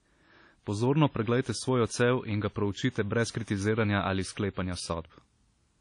Pozorno preglejte svoj odsev in ga proučite brez kritiziranja ali sklepanja sodb.